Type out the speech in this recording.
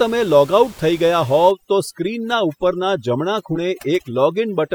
તમે log out થઇ ગયા હોવ તો સ્ક્રીનના ઉપરના જમણા ખૂણે એક લૉગિન બટન